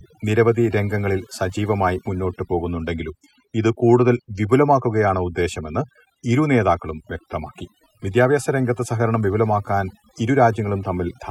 നിരവധി രംഗങ്ങളിൽ സജീവമായി മുന്നോട്ടു പോകുന്നുണ്ടെങ്കിലും ഇത് കൂടുതൽ വിപുലമാക്കുകയാണ് ഉദ്ദേശമെന്ന് ഇരു നേതാക്കളും വ്യക്തമാക്കി വിദ്യാഭ്യാസ രംഗത്ത് സഹകരണം വിപുലമാക്കാൻ ഇരു രാജ്യങ്ങളും തമ്മിൽ